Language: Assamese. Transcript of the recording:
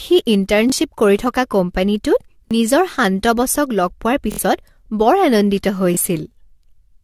সি ইন্টাৰ্নশ্বিপ কৰি থকা কোম্পানীটোত নিজৰ শান্ত বছক লগ পোৱাৰ পিছত বৰ আনন্দিত হৈছিল।